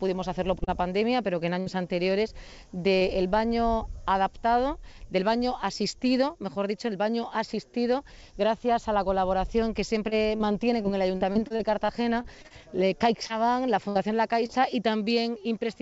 pudimos hacerlo por la pandemia, pero que en años anteriores, del baño adaptado del baño asistido, mejor dicho, el baño asistido, gracias a la colaboración que siempre mantiene con el Ayuntamiento de Cartagena, CaixaBank, la Fundación La Caixa y también